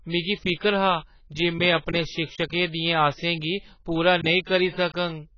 मिगी फिकर हा जे में अपने शिक्षकें दियें आसें गी पूरा नेईं करी सकङ।